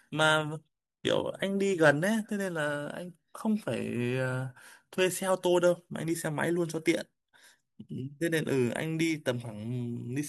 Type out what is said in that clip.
mà kiểu anh đi gần ấy thế nên là anh không phải ờ, thuê xe ô tô đâu mà anh đi xe máy luôn cho tiện Ừ, thế nên ừ anh đi tầm khoảng đi